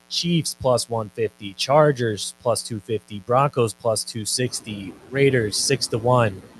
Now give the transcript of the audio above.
Chiefs plus 150, Chargers plus 250, Broncos plus 260, Raiders 6 to 1.